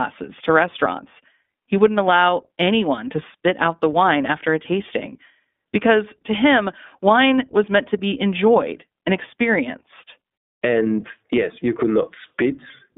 glasses to restaurants. He wouldn't allow anyone to spit out the wine after a tasting, because to him, wine was meant to be enjoyed and experienced. And yes, you could not spit.